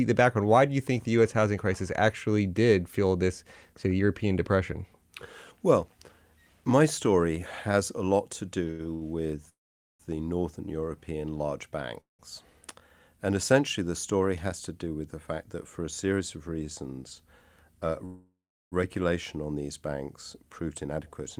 the background. Why do you think the U.S. housing crisis actually did fuel this, say, European depression? Well, my story has a lot to do with the Northern European large banks. And essentially, the story has to do with the fact that for a series of reasons, uh, regulation on these banks proved inadequate,